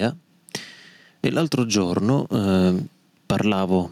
e l'altro giorno eh, parlavo